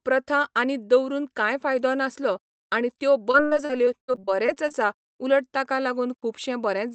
प्रथा आनी दवरून कांय फायदो नासलो आणी त्यो बंद जाल्यो त्यो बरेंच आसा उलट ताका लागून खूबशें बरेंच